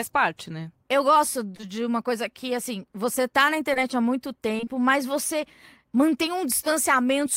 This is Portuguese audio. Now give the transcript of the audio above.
Faz parte, né? Eu gosto de uma coisa que, assim, você tá na internet há muito tempo, mas você mantém um distanciamento